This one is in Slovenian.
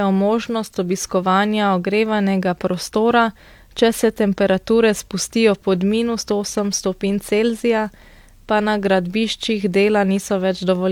možnost obiskovanja ogrevanega prostora, če se temperature spustijo pod minus osem stopinj Celzija, pa na gradbiščih dela niso več